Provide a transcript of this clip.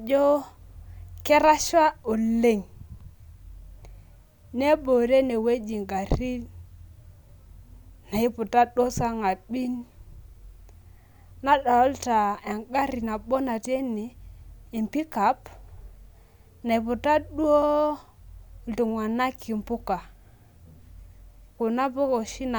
ajo ketasha oleng nebore enewueji ngarin naiputa sarngabin nadolta engari nabo natii ene empikap naiputa duo ltunganak impuk kuna puka